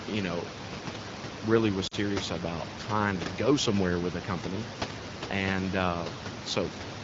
you know really was serious about trying to go somewhere with a company, and uh, so